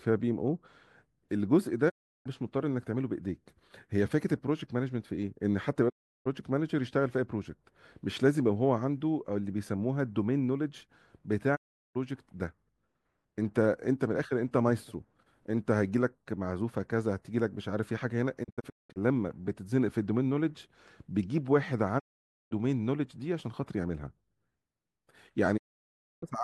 فيها بي ام او الجزء ده مش مضطر انك تعمله بايديك هي فكره البروجكت مانجمنت في ايه ان حتى يقول البروجكت مانجر يشتغل في اي بروجكت مش لازم يبقى هو عنده أو اللي بيسموها الدومين نوليدج بتاعه البروجكت ده انت انت من الاخر انت مايسترو انت هيجيلك معزوفه كذا هتجيلك مش عارف ايه حاجه هنا انت في الاخر لما بتتزنق في الدومين نولج بيجيب واحد عنده الدومين نولج دي عشان خاطر يعملها يعني مثلا